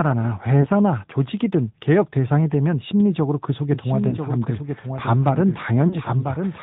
나라나 회사나 조직이든 개혁 대상이 되면 심리적으로 그 속에 동화된 사람들 반발은 당연지사입니다.